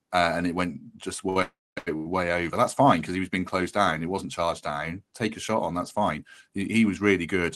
uh, and it went just way way over. That's fine because he was being closed down. It wasn't charged down. Take a shot on. That's fine. He, he was really good.